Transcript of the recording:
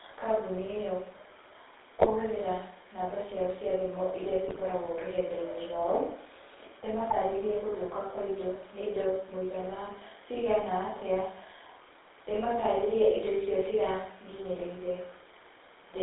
kambuni ĩyo kũhũthĩra namba ciao cia thimũ iria cikoragwo rũrenda-inĩ rwao, ndĩmatarĩrie gũthũka kwa indo. Nĩ indo mũigana, ciigana atĩa, ndĩmataarĩrie indo icio ciranginyĩrĩire rĩ,